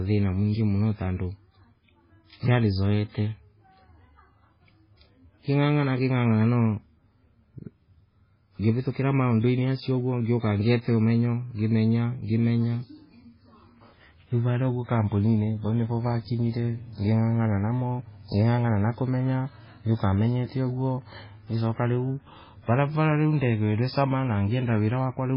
thina muigay muno tando nindari zoerete, ngingangana ngingangana no ngibitukira maondoinay asio oguo ngioka ngiote omenyo ngairenya ngamenya riu raria uguo kamboninay nivo vakinyire ngingangana namo, ngingangana na komenyo, ngiuka menyete uguo, ngicoka riu varavara ndaigue igicema na ngienda wira wakwa